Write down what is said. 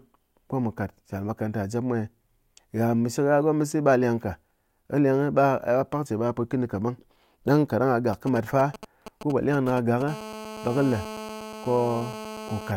ko mu kat shall makaranta jep mwa eh, gha mbɨshɨk gha gomɨs be gha leng ka gha leng ɓa pakche ɓe gha put kɨné ka ɓang ɗang káɗang gha kɨ gak kɨ mat fa ku po leng kɨ ni kɨ gak ɓe kɨ le, ko wu kat